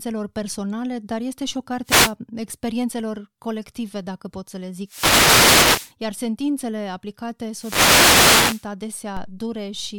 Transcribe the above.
personale, dar este și o carte a experiențelor colective, dacă pot să le zic așa, iar sentințele aplicate societății sunt adesea dure și